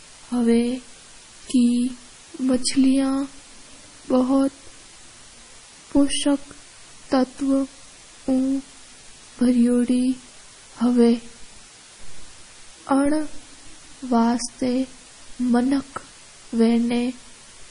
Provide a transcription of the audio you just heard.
माँछेल्या गणी पोसक तत्वेव भर यो दिन होवा। एं वास्ता मनक बन